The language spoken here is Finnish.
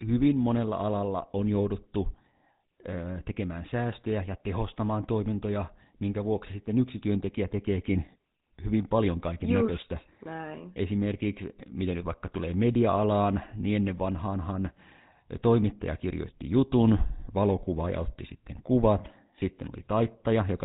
hyvin monella alalla on jouduttu ö, tekemään säästöjä ja tehostamaan toimintoja, minkä vuoksi sitten yksi työntekijä tekeekin hyvin paljon kaiken näköistä. Esimerkiksi, mitä nyt vaikka tulee media-alaan, niin ennen vanhaanhan toimittaja kirjoitti jutun, valokuvaaja otti sitten kuvat, sitten oli taittaja, joka